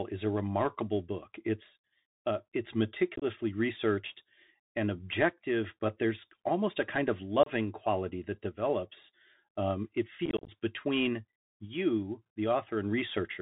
is a remarkable book. It's uh, it's meticulously researched and objective, but there's almost a kind of loving quality that develops. Um, it feels between you, the author and researcher,